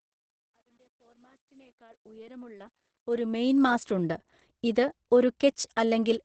പായ്കപ്പലിന് അതിൻ്റെ ഫോർമാസ്റ്റിനേക്കാൾ ഉയരമുള്ള ഒരു മെയിൻമാസ്റ്റ് ഉണ്ട്, ഇത് ഒരു കെച്ച് അല്ലെങ്കിൽ